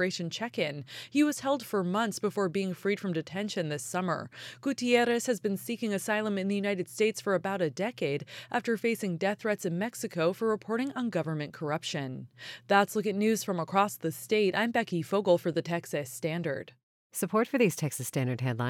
check in. He was held for months before being freed from detention this summer. Gutierrez has been seeking asylum in the United States for about a decade after facing death threats in Mexico for reporting on government corruption. That's Look at News from across the state. I'm Becky Fogel for the Texas State. Standard. Support for these Texas Standard headlines